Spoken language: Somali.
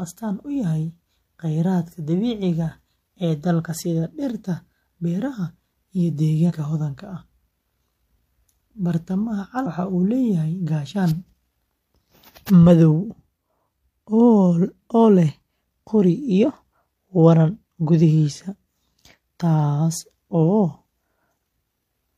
astaan u yahay kheyraadka dabiiciga ah ee dalka sida dhirta, beeraha, iyo deegaanka hodanka ah. Bartamaha waxa uu leeyahay gaashaan madow oo leh qori iyo waran gudihiisa, taas oo